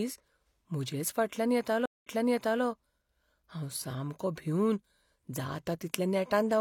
म्हजेच फाटल्यान येतालो. हांव सामको भिंवन जाता तितल्या नेटान